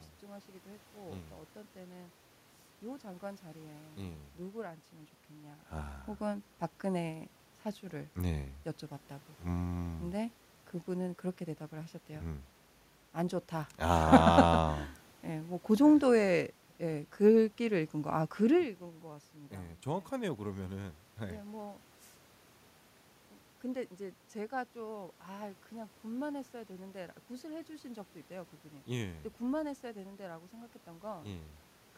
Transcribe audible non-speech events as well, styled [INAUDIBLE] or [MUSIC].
집중하시기도 했고 예. 또 어떤 때는 요 장관 자리에 누구를 앉히면 좋겠냐 아. 혹은 박근혜 사주를 네. 여쭤봤다고. 음. 근데 그분은 그렇게 대답을 하셨대요. 음. 안 좋다. 아. 네, [LAUGHS] 예, 뭐그 정도의 예, 글귀를 읽은 거. 아, 글을 읽은 것 같습니다. 네, 정확하네요. 예. 네. 그러면은. 예, 네, 뭐 근데 이제 제가 좀 아 그냥 굿만 했어야 되는데 굿을 해주신 적도 있대요 그분이. 예. 근데 굿만 했어야 되는데라고 생각했던 건그 예.